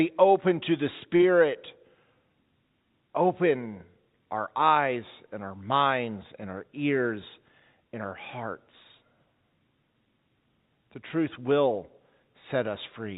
be open to the Spirit, open our eyes and our minds and our ears and our hearts. The truth will set us free.